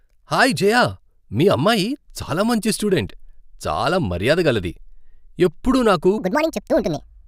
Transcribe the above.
Hi Jaya, మీ అమ్మాయి చాలా మంచి స్టూడెంట్, చాలా మర్యాద గలది. ఎప్పుడూ నాకు గుడ్ మార్నింగ్ చెప్తూ ఉంటుంది.